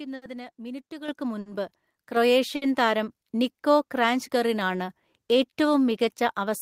മിനിറ്റുകൾക് മുൻപ്, ക്രൊയേഷ്യൻ താരം നിക്കോ ക്രാഞ്ച്‌കറിനാണ് ഏറ്റവും മികച്ച